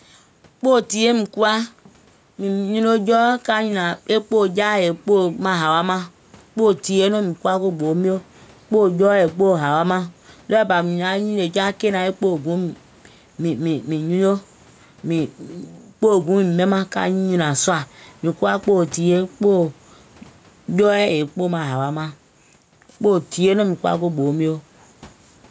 Kpòò tìyeè mìŋ kuwa, mìŋ nyuno jɔɔ ka nyùnàŋ e kpòò jaà yèè e kpòò maŋ hàwa màŋ, e kpòò tìyèe nɔŋ mìŋ kuwa ko gboo mio, kpòò jɔɔɛ̀ yèè kpòò maŋ hàwa màŋ. ɗɔɔɛ̀ bà mìŋ naŋ nyùnò ja kènaŋ e kpòò guùŋ mìŋ, mìŋ mìŋ nyuno, kpòò guùŋ ɓemàŋ ka nyùnàŋ sùà. Mìŋ kuwa kpòò tìyèe, kpòò tìyèe yèè kpòò maŋ hàwa màŋ, kpòò tìyèe nɔŋ mìŋ kuwa ko gboo mio